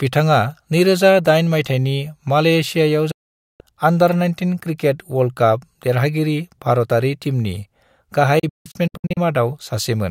बिथाङा 2008 मायथाइनि मलेशियायाव under-19 cricket world cup देरहागिरि भारतारि टीमनि गाहाय बेट्समेनफोरनि मादाव सासेमोन।